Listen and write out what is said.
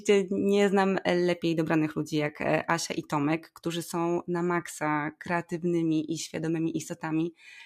nie znam lepiej dobranych ludzi jak e, Asia i Tomek, którzy są na maksa kreatywnymi i świadomymi istotami